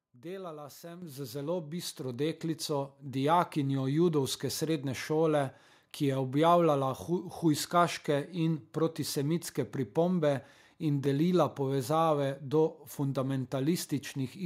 Delala sem z zelo bistro deklico, dijakinjo judovske srednje šole, ki je objavljala hujskaške in protisemitske pripombe in delila povezave do fundamentalističnih